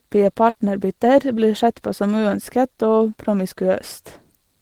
Hyppige partnerbytter blir sett på som uønsket og promiskuøst.